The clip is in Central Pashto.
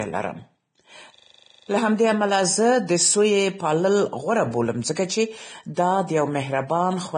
لرم. له همدې امله زه د سویې پالل غوره بولم، ځکه چې دا د یو مهربان،